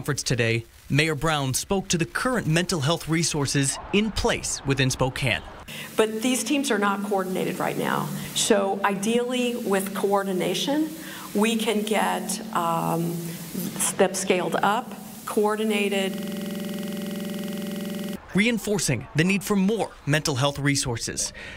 conference today, Mayor Brown spoke to the current mental health resources in place within Spokane. But these teams are not coordinated right now. So, ideally, with coordination, we can get um, steps scaled up, coordinated. reinforcing the need for more mental health resources.